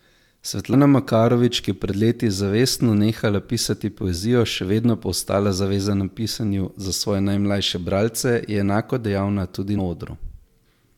Svetlana Makarovič, ki je pred leti zavestno nehala pisati poezijo, še vedno pa ostala zavezana pisanju za svoje najmlajše bralce, je enako dejavna tudi na odru.